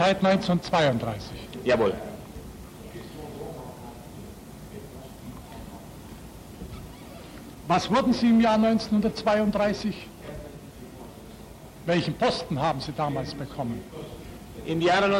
seit 1932. Jawohl. Was wurden Sie im Jahr 1932? Welchen Posten haben Sie damals bekommen? Im Jahre